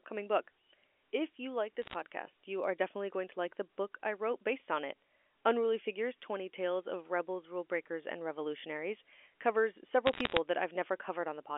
upcoming book. If you like this podcast, you are definitely going to like the book I wrote based on it. Unruly Figures 20 Tales of Rebels, Rule Breakers, and Revolutionaries covers several people that I've never covered on the